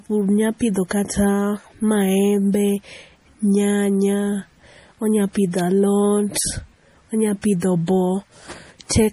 japur nyalo pidho kata maembe, nyanya, onya pidho alot, onya pidho boo, tek